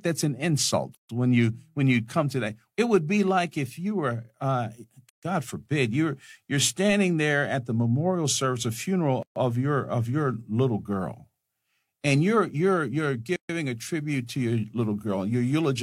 that's an insult when you when you come to that. It would be like if you were, uh, God forbid, you're you're standing there at the memorial service, a funeral of your of your little girl, and you're you're you're giving a tribute to your little girl. You're eulogizing